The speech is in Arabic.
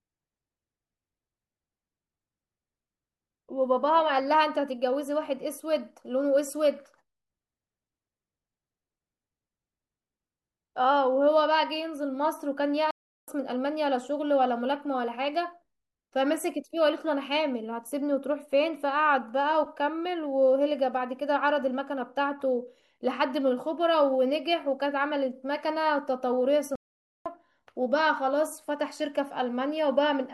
وباباها قال لها انت هتتجوزي واحد اسود لونه اسود اه وهو بقى جه ينزل مصر وكان يأس من ألمانيا لا شغل ولا ملاكمة ولا حاجة فمسكت فيه وقالت له أنا حامل هتسيبني وتروح فين فقعد بقى وكمل وهلجة بعد كده عرض المكنة بتاعته لحد من الخبراء ونجح وكانت عملت مكنة تطورية صناعية وبقى خلاص فتح شركة في ألمانيا وبقى من